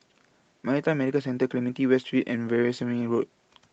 Maritime Medical Centre Clementi West Street and Veerasamy Road